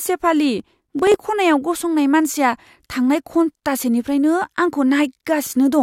शेफाली, बै खनायाव गसंनाय मानसिया थांनाय घन्टासेनिफ्रायनो आंखौ नायगासिनो दं!